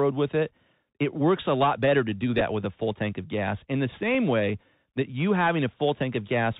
road with it. It works a lot better to do that with a full tank of gas. In the same way, that you having a full tank of gas